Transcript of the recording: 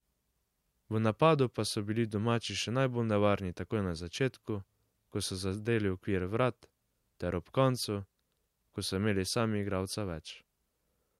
V napadu pa so bili domači še najbolj nevarni takoj na začetku, ko so zadeli okvir vrat, ter ob koncu, ko so imeli sami igralca več.